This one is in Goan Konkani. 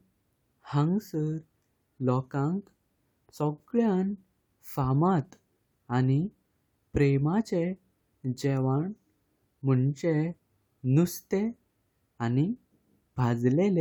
हंगसार लोकांक सगल्यां फामात। आनी प्रेमाचे जेवण मुंझे नुस्तें आनी भाजलेले